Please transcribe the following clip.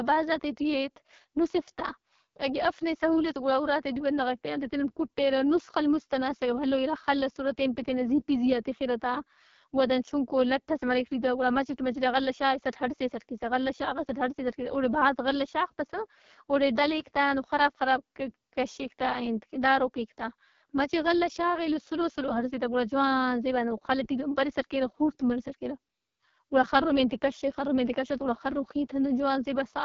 بازارت ئے ٹی ایت نُسف تا۔ اگہ اف نے سہولت گُڑا اُرات ئے ٹی بندغاک تینات ئے تینٹ کُٹیرہ۔ نسخل مُست ئنا اسّکہ۔ بھلو اِرا خل اسُّرہ۔ تین پتین زی پہ زیا تِخِرہ تا۔ گُرا دانا چھنکو لٹ ئس مریک ای ٹی تہ۔ گُڑا مچٹ مچٹ آ غلہ شاغسٹ ہڑسِسٹ کیسہ، ولدا شاغسٹ ہڑسسٹ کیسہ۔ بھاز غلہ شا غپسہٍ۔ اوڑے ڈلِک تا ہندن خراب خراب کہ-کشِّک تا اے انت ڈارو کیک تا۔ مچہ غلہ شاغ ایلو سلو سلو ہڑسہ تا گڑا جوان زیبا زیبا خل ئٹی دہن برِسٹ کیرہ، خوڑت مرسٹ کیرہ۔ گُڑا خرمینت ئے تا کشہ۔ خرمینت ئے کشاس گُڑا خرن خیت ہندن جوان زیبا صاف